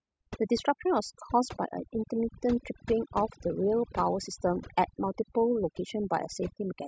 the disruption was caused by A intermittent tripping of the rail power system at multiple location by A safety